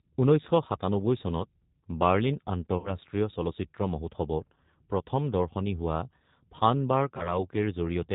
১৯৯৭ চনত বাৰ্লিন আন্তঃৰাষ্ট্ৰীয় চলচ্চিত্ৰ মহোৎসৱত প্ৰথম দৰ্শনী হোৱা ফান বাৰ কাৰাওকেৰ জৰিয়তে